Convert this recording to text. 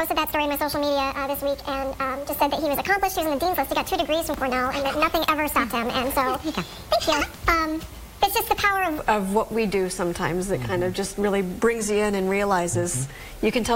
posted that story in my social media uh, this week and um, just said that he was accomplished. He was on the dean's list. He got two degrees from Cornell and that nothing ever stopped yeah. him. And so, yeah, you thank you. um, it's just the power of, of what we do sometimes that mm -hmm. kind of mm-hmm. just really brings you in and realizes mm -hmm. you can tell